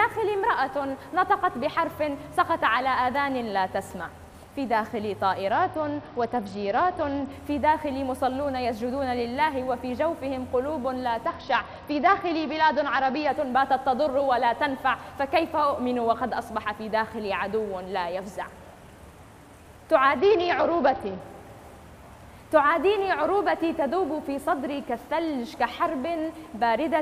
داخلي امرأة نطقت بحرف سقط على آذان لا تسمع في داخلي طائرات وتفجيرات في داخلي مصلون يسجدون لله وفي جوفهم قلوب لا تخشع في داخلي بلاد عربية باتت تضر ولا تنفع فكيف أؤمن وقد أصبح في داخلي عدو لا يفزع تعاديني عروبتي تعاديني عروبتي تذوب في صدري كالثلج كحرب باردة